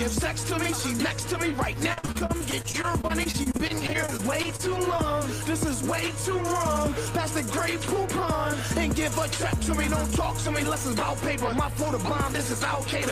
give sex to me. She next to me right now. Come get your bunny. She been here way too long. This is way too wrong. Pass the great coupon and give a check to me. Don't talk to me Less is about paper. My flow to bomb. This is Al Qaeda.